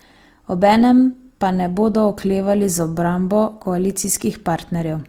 Obenem pa ne bodo oklevali z obrambo koalicijskih partnerjev.